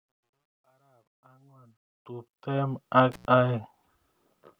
ngiro arap angwan tuptem ak aeng